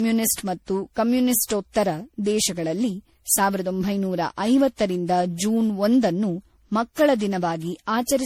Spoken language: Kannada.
ಕಮ್ಯುನಿಸ್ಟ್ ಮತ್ತು ಕಮ್ಯುನಿಸ್ಟೋತ್ತರ ದೇಶಗಳಲ್ಲಿ ಸಾವಿರದ ಒಂಬೈನೂರ ಐವತ್ತರಿಂದ ಜೂನ್ ಒಂದನ್ನು ಮಕ್ಕಳ ದಿನವಾಗಿ